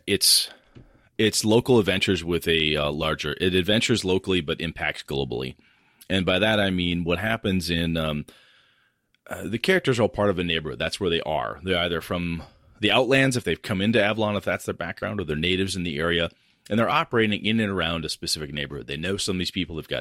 it's it's local adventures with a uh, larger it adventures locally but impacts globally and by that I mean what happens in um, uh, the characters are all part of a neighborhood. That's where they are. They're either from the Outlands if they've come into Avalon, if that's their background, or they're natives in the area, and they're operating in and around a specific neighborhood. They know some of these people. They've got